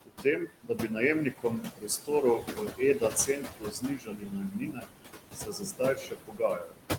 O tem, da bi najemnikom prostorov v Eda centru znižali najemnine, se za zdaj še pogajajo.